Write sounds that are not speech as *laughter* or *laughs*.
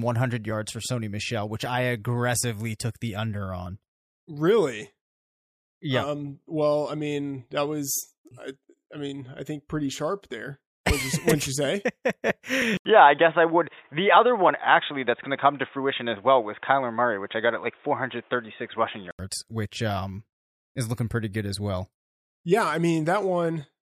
yards for Sony Michel, which I aggressively took the under on. Really? Yeah. Um, well, I mean, that was, I, I mean, I think pretty sharp there. Wouldn't you, say? *laughs* yeah, I guess I would. The other one actually that's going to come to fruition as well was Kyler Murray, which I got at like 436 rushing yards, which um is looking pretty good as well. Yeah, I mean that one.